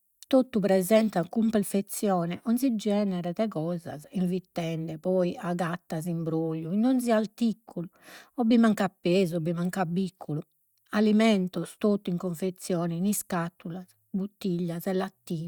tutu presentan cun perfezzione, 'onzi genere de cosas invitende, poi agattas imbrogliu in donzi articulu o bi mancat pesu, o bi mancat. Alimentos totu in confezione in iscattulas, buttiglias e lattinas